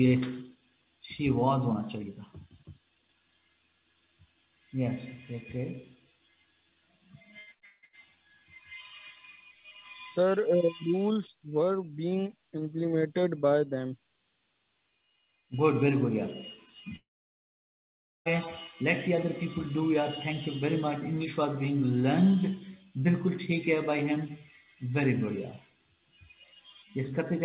है She was होना चाहिए था Yes, okay. Sir, uh, rules were being implemented by them. Good, very good, yeah. गए Let the other people do, yeah. Thank you very much. English was being learned. बिल्कुल ठीक है by him. Very good, yeah. Yes, करते